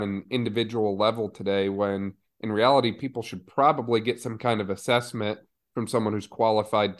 an individual level today when in reality, people should probably get some kind of assessment from someone who's qualified